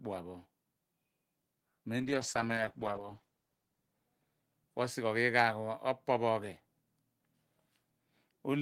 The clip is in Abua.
pho mem di osam ekpua pho ku osighe ogh ighagh pho opophoghl ole